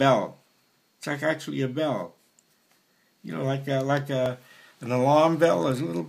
bell. It's like actually a bell. You know, like a, like a an alarm bell, a little